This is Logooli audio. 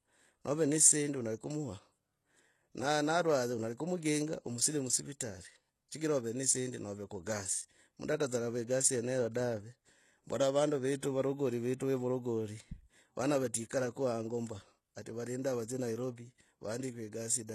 Nove ne dzisend unari unari kumuha. Na narwahi unari kumuginga umisire musivitari chigira ove d ne dzisendi nove kugas. Mundu atadzarava egasi yeneyo dave. Mbola vandu vetu, varogori vetu vana vatigarako hango mba ati varinda vodzyo nairobi. Vaandikwe gasi